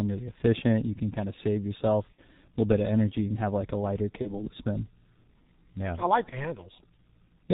really efficient. You can kind of save yourself a little bit of energy and have like a lighter cable to spin. Yeah, I like the handles.